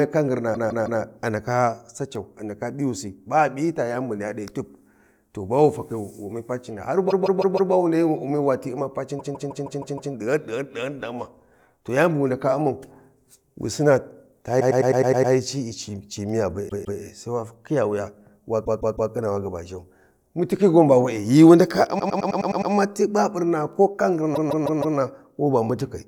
hyi ka ngir na a ndaka sa cau a ndaka piyusi ba a piyi ta yani bu niyya dahyi tub to ba wu fakhi wu ummi pacina har ba wu nahyi wati umma pacina dighan dighama to yani bu wu ndaka ummau wi sinna tayi ci I ci miya be’e sai wa khiya wuya wa khina w aba zhau mutikhi kwan ba we’e ghi wu ndaka umma ti baburna ko kangirna mutikhi gwan ba we’e